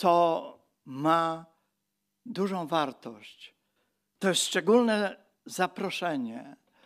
co ma dużą wartość. To jest szczególne zaproszenie.